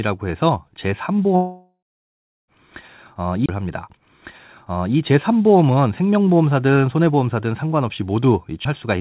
해서 제3보험이라고 어, 이 제3보험은 생명보험사든 손해보험사든 상관없이 모두 할 수가